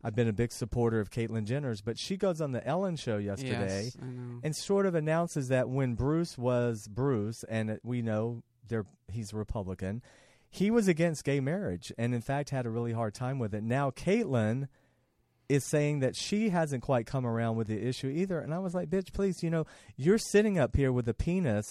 I've been a big supporter of Caitlyn Jenner's, but she goes on the Ellen show yesterday yes, and sort of announces that when Bruce was Bruce, and we know there he's Republican he was against gay marriage and in fact had a really hard time with it. Now Caitlyn is saying that she hasn't quite come around with the issue either. And I was like, bitch, please, you know, you're sitting up here with a penis